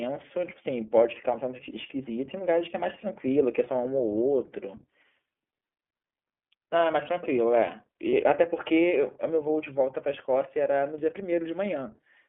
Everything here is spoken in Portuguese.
intenso, tipo assim, pode ficar um tanto esquisito, e tem lugares que é mais tranquilo, que é só um ou outro. Ah, mais tranquilo, é. E, até porque o meu voo de volta pra Escócia era no dia primeiro de manhã.